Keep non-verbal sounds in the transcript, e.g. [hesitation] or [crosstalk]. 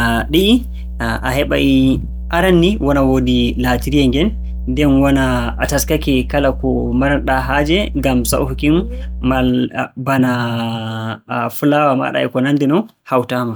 ɗii, [hesitation] a heɓay - aran ni wona woodi laatiriye ngen, nden a taskake kala ko maran-ɗaa haaje ngam sa'uki kin mall - bana fulaawa maaɗa e ko nanndi non hawtaama.